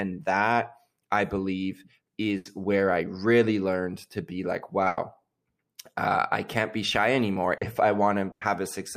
And that, I believe, is where I really learned to be like, wow, uh, I can't be shy anymore if I want to have a successful